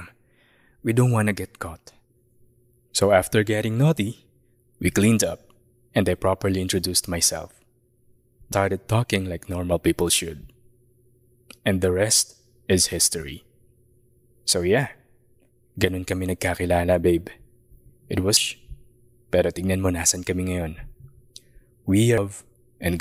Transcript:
we don't want to get caught. So after getting naughty, we cleaned up and I properly introduced myself. started talking like normal people should. And the rest is history. So yeah, ganun kami nagkakilala, babe. It was strange, pero tingnan mo nasan kami ngayon. We love and